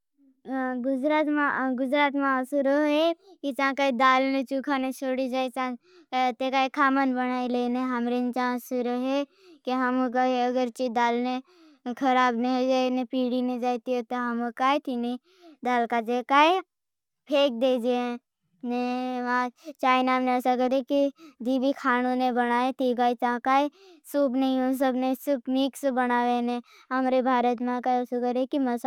गुज्रात में आपका स्वागत है। जब दालने चुखाने सोड़ी जाये जाये। ते काई खामन बनाये लें। हमरें जब अगर दालने खराब नहीं जाये। पीड़ी नहीं जाये ते हम काये थी नहीं। दाल काजे काई फेक देजें। चाय नामने ऐसा गरे कि जी भी खानोंने बनाये ते काई चाकाई। सूप नहीं हो सबने सूप मिक्स बनावेने। हमरे भारत में ऐसा गरे कि